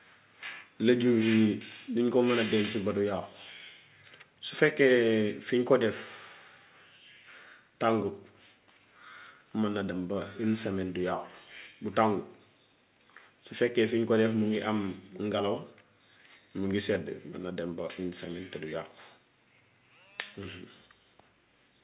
legum yii niñ ko mën a dencee ba du yàqu. Su fekke fiŋ ko def tàngut mën na dem ba une semaine du yàqu. Bu tàngut. Su fekkee fiŋ ko def mu ngee am ngelaw mu ngi sedd, mun na dem ba une semaine te du yàqu.